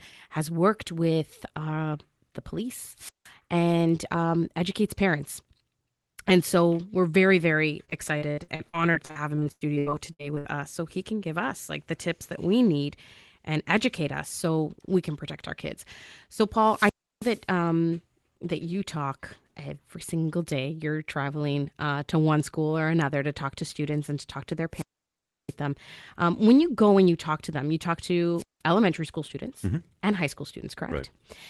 Has worked with uh, the police and um, educates parents and so we're very, very excited and honored to have him in studio today with us so he can give us like the tips that we need and educate us so we can protect our kids. So, Paul, um, that you talk every single day. You're traveling uh, to one school or another to talk to students and to talk to their them. Um, when you go and you talk to them, you talk to elementary school students mm-hmm. and high school students, correct? Right.